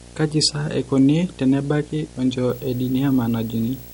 Kaji sa eikoni tenebaki eangioedema najung'i?